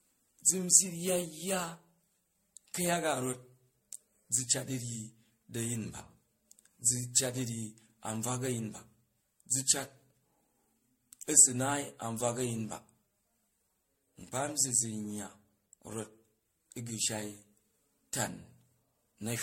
zu nbyyi ryya yya ku̱yak a rot zu cat u̱ ryyi du a̱yin ba zu cat u̱ ryyi anbvak a̱yin ba zu cat r su naai a̱nbvak a̱yir ba, nkpa n byy zu nyya rot nga shai tari na̱hywak